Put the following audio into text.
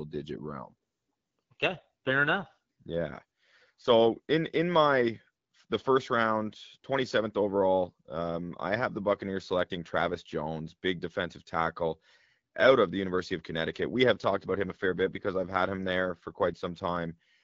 digit realm. Okay, fair enough. Yeah. So in in my the first round, 27th overall, um, I have the Buccaneers selecting Travis Jones, big defensive tackle out of the University of Connecticut. We have talked about him a fair bit because I've had him there for quite some time,